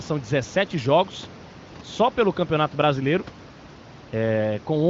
são 17 jogos só pelo Campeonato Brasileiro, é, com